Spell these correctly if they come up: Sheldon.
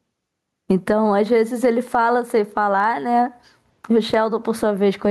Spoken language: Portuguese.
Então, às vezes ele fala sem falar, né? E o Sheldon, por sua vez,